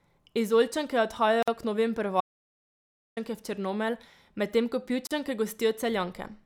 Izolčanke odhajajo k novim prvakinjam, Ljubljančanke v Črnomelj, medtem ko Pivčanke gostijo Celjanke.